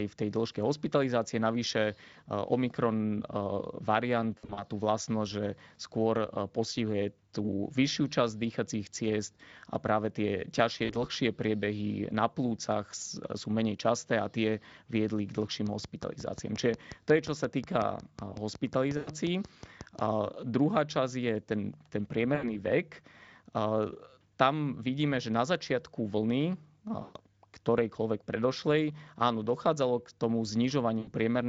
v tej dĺžke hospitalizácie. Navyše e, Omikron e, variant má tú vlastnosť, že skôr postihuje tú vyššiu časť dýchacích ciest a práve tie ťažšie, dlhšie priebehy na plúcach sú menej časté a tie viedli k dlhším hospitalizáciám. Čiže to je, čo sa týka hospitalizácií. A druhá časť je ten, ten priemerný vek. A tam vidíme, že na začiatku vlny ktorejkoľvek predošlej. Áno, dochádzalo k tomu znižovaniu priemerného